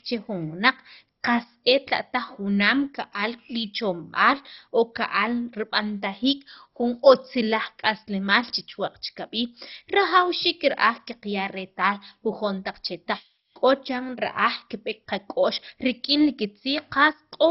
che jun wunaq qast et la' taj junaam ka'al ichomb'al o ka'al jun otzlaj k'aslemaal chi chuwa'q che kab'iij rajawxiik ra'aj qaya' retaal jujon taq chetaq k'o chiran ra'aj kib'eek qak'o'x rik'in qatziij qas